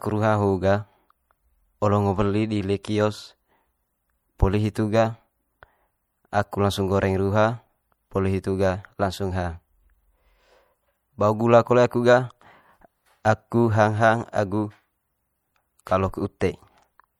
laku ruha ho gah olo ngo weli di le kios, poli hitu gah aku langsung goreng ruha, poli hitu gah langsung hang. bao gula kole aku gah aku hang hang agu kalok ute.